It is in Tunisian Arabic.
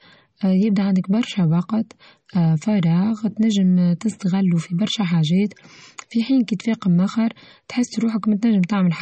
آآ يبدأ برشا وقت فراغ تنچم تستغلو في برشا حاچات، في حين كيتفاقم آخر تحس روحك من تنچم تعمل